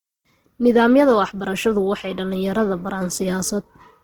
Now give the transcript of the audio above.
Nidaamyada waxbarashadu waxay dhalinyarada baraan siyaasadda.